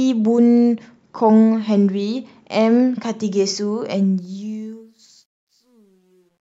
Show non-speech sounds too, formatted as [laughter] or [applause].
Boon Kong Henry M Karthigesu and Yu [unintelligible] Zhuye